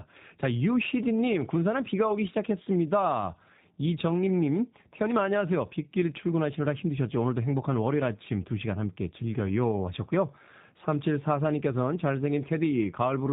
자 유희진님 군산은 비가 오기 시작했습니다. 이정림님, 태현님 안녕하세요. 빗길 출근하시느라 힘드셨죠? 오늘도 행복한 월요일 아침 2시간 함께 즐겨요 하셨고요. 3744님께서는 잘생긴 테디, 가을 부르는